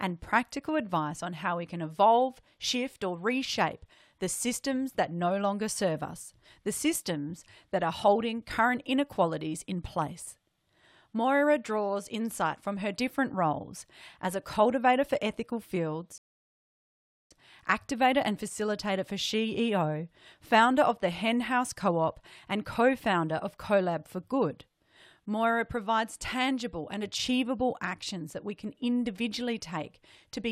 and practical advice on how we can evolve, shift, or reshape the systems that no longer serve us, the systems that are holding current inequalities in place. Moira draws insight from her different roles as a cultivator for ethical fields, activator and facilitator for SheEO, founder of the Hen House Co op, and co founder of CoLab for Good. Moira provides tangible and achievable actions that we can individually take to be